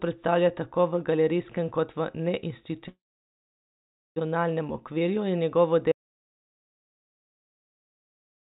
predstavlja tako v galerijskem kot v neinstitucionalnem okviru, je njegovo